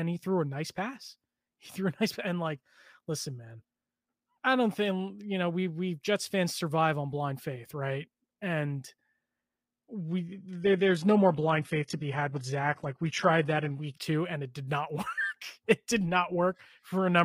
and he threw a nice pass. He threw a nice and like, listen, man, I don't think you know we we Jets fans survive on blind faith, right? And we there, there's no more blind faith to be had with Zach. Like we tried that in week two and it did not work. it did not work for a